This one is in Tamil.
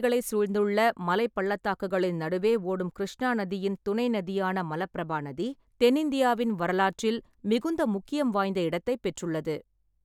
சூழ்ந்துள்ள மலைப் பள்ளத்தாக்குகளின் நடுவே ஓடும் கிருஷ்ணா நதியின் துணை நதியான மலபிரபா நதி, தென்னிந்தியாவின் வரலாற்றில் மிகுந்த முக்கியம் வாய்ந்த இடத்தைப் பெற்றுள்ளது.